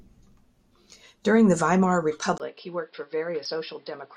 During the Weimar Republic, he worked for various social democratic